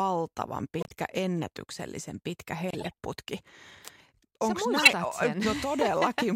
valtavan pitkä, ennätyksellisen pitkä helleputki Onko näin? Sen. No todellakin